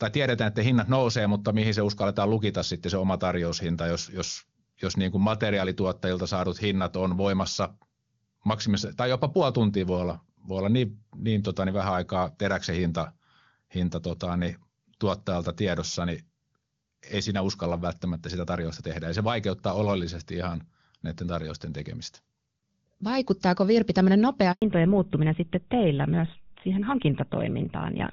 tai tiedetään, että hinnat nousee, mutta mihin se uskalletaan lukita sitten se oma tarjoushinta, jos, jos jos niin kuin materiaalituottajilta saadut hinnat on voimassa maksimissa, tai jopa puoli tuntia voi olla, voi olla niin, niin, tota, niin vähän aikaa teräksen hinta, hinta tota, niin tuottajalta tiedossa, niin ei siinä uskalla välttämättä sitä tarjousta tehdä. Ja se vaikeuttaa oleellisesti ihan näiden tarjousten tekemistä. Vaikuttaako Virpi tämmöinen nopea hintojen muuttuminen sitten teillä myös siihen hankintatoimintaan ja,